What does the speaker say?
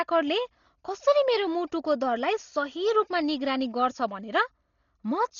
ट्र्याकरले कसरी मेरो मुटुको दरलाई सही रूपमा निगरानी गर्छ भनेर म